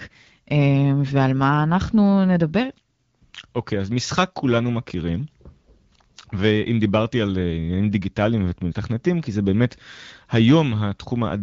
uh, ועל מה אנחנו נדבר? אוקיי, okay, אז משחק כולנו מכירים. ואם דיברתי על אה, עניינים דיגיטליים ומתכנתים, כי זה באמת, היום התחום